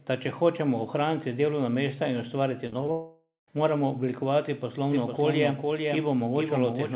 da če hočemo ohraniti delovna mesta in ustvariti nova, moramo oblikovati poslovno okolje, ki bo omogočalo tehnološka